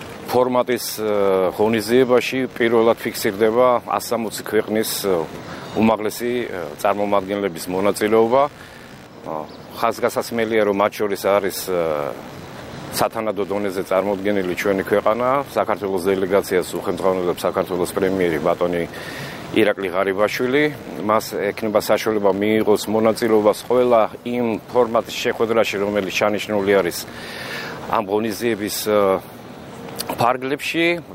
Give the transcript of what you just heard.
ფორმატის ღონისძიებაში პირველად ფიქსირდება 160 ქვეყნის უმაღლესი წარმომადგენლების მონაწილეობა. ხაზგასასმელია, რომ მათ შორის არის სათანადო დონეზე წარმოდგენილი ჩვენი ქვეყანა, საქართველოს დელეგაციას უხელმძღვანელობს საქართველოს პრემიერი ბატონი ირაკლი ღარიბაშვილი. მას ექნება საშუალება მიიღოს მონაწილეობა ყველა იმ ფორმატის შეხვედრაში, რომელიც შანიშნული არის ამ ღონისძიების ფარგლებში